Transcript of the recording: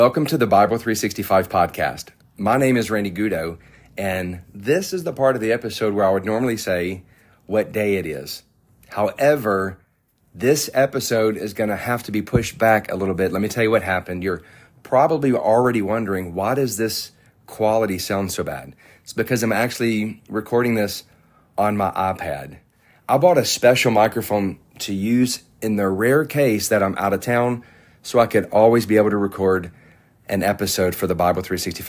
Welcome to the Bible 365 podcast. My name is Randy Gudo, and this is the part of the episode where I would normally say what day it is. However, this episode is going to have to be pushed back a little bit. Let me tell you what happened. You're probably already wondering why does this quality sound so bad? It's because I'm actually recording this on my iPad. I bought a special microphone to use in the rare case that I'm out of town so I could always be able to record an episode for the Bible 365